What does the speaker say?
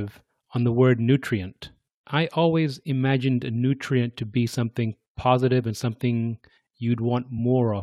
on the word nutrient. I always imagined a nutrient to be something positive and something you'd want more of,